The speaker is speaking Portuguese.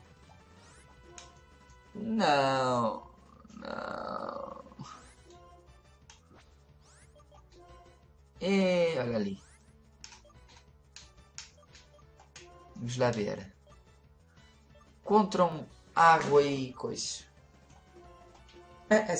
Não, não. É, olha ali. amigos Encontram água e coisa. É, essa é